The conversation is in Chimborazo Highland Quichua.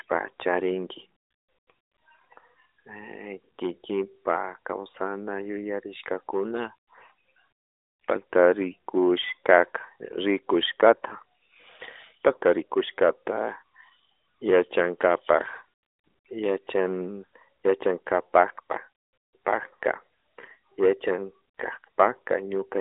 charinki kikinpak kawsana yuyarishkakuna rikushkata paktari kushkata yachankapak yachan, yachankakpakpa pakka yachankakpa